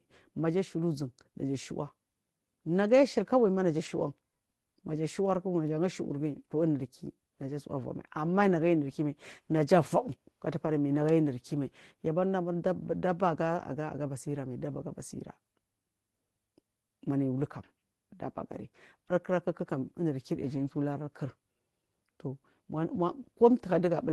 maja ashili zun naja shiwa nagua iyi shili ma naja shiwa maja shiwariku shuwirguyi nagu unuriki naja asuni naja suwa vawumai ma nagu aiyi unuyi unirkimai yabarɗugu anu aɓeri ɗaba aiyi mar aga basira maira manayi wukam ɗabagari arkura kuku kam unvirkrrya jan giyu wari aɗi toh ko umtuka dugu abula